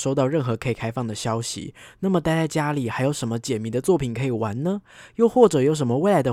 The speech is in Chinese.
收到任何可以开放的消息，那么待在家里还有什么解谜的作品可以玩呢？又或者有什么未来的